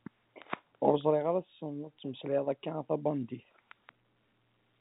Ur ẓriɣ ara tesneḍ ad temmeslayeḍ akka a tabandit.